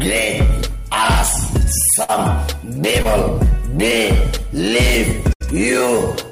great as some people believe you,